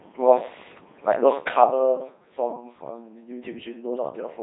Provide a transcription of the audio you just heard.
was like those cover songs on YouTube which you load on your phone